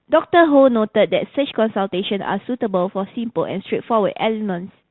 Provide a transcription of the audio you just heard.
Doctor Ho noted that such consultation are suitable for simple and straightforward ailments